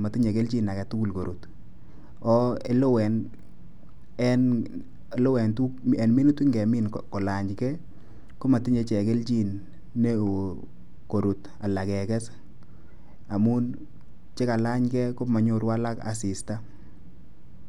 matinyei keljin agetugul korut. Ako oleoo en minutik ngemin kolanygei komatinyei ichek keljin neoo korut ala keges amun che kalanygei komanyorun alage asista.